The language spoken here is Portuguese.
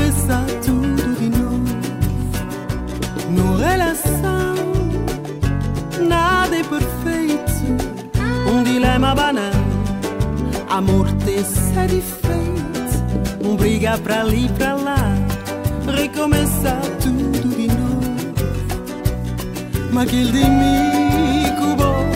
tudo de novo. No relação, nada é perfeito. Um dilema banal, amor tem seu defeito. Um brigar pra ali pra lá começar tudo de novo. Mas aquele de mim, cubo